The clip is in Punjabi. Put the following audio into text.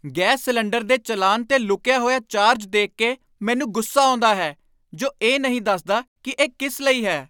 ਗੈਸ ਸਿਲੰਡਰ ਦੇ ਚਲਾਨ 'ਤੇ ਲੁਕਿਆ ਹੋਇਆ ਚਾਰਜ ਦੇਖ ਕੇ ਮੈਨੂੰ ਗੁੱਸਾ ਆਉਂਦਾ ਹੈ, ਜੋ ਇਹ ਨਹੀਂ ਦੱਸਦਾ ਕਿ ਇਹ ਕਿਸ ਲਈ ਹੈ।